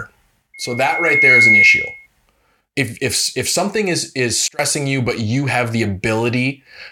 So that right there is an issue. If if if something is is stressing you but you have the ability